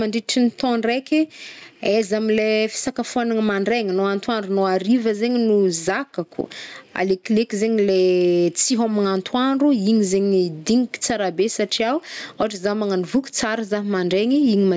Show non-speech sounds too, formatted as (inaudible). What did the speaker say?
mandritry ny taogno raiky, aiza am leh fisakafoagnagna mandraigna no antoandro no ariva zegny no zakako? Alekoleko zegny le (hesitation) tsy hômagna antoandro, igny zegny digniko tsara be satria o ôhatra zah mangano voky tsara zah mandreigny, iny